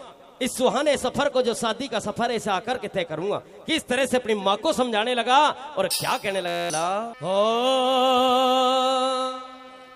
इस सुहाने सफर को जो शादी का सफर है इसे आकर के तय करूंगा किस तरह से अपनी माँ को समझाने लगा और क्या कहने लगा भला हो